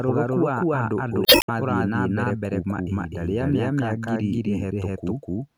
ũgarũrũku wa andũ ũrĩa ũrathiĩ nambere kuuma ihinda rĩa mĩaka ngirĩ rĩhetũku